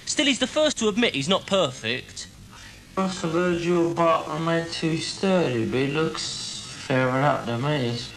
Still, he's the first to admit he's not perfect. Ross, I've heard your bathroom ain't too sturdy, but it looks fair enough to me,